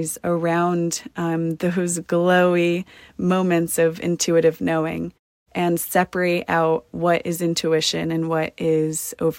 around um, those glowy moments of intuitive knowing and separate out what is intuition and what is